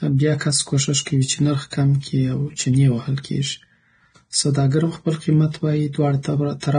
بیا کس کوښښ کوي چې نرخ کم کړي او چنی وهل کیږی سوداګر هم خپل قیمت وایي او دواړه طرفه